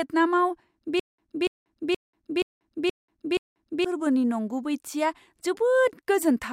भियेटनामआव बे फोर्बोनि नंगुबैथिया जोबोद गोजोन्थाव!